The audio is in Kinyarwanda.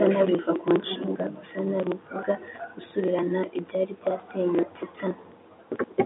nsana: biva ku nshinga “gusana” bivuga gusubiranya ibyari byasenyutse nsana